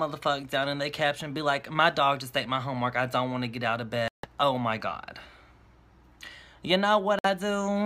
the motherfucker down and they caption be like, my dog just ate my homework. I don't want to get out of bed. Oh my God. You know what I do?